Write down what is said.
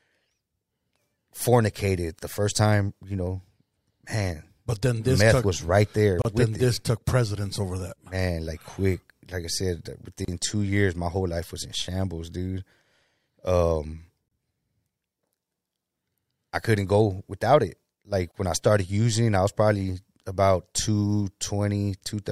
fornicated, the first time, you know, man, but then this meth took, was right there. But then it. this took precedence over that. Man, like quick, like I said, within two years, my whole life was in shambles, dude. Um, I couldn't go without it. Like when I started using, I was probably about 220, 230,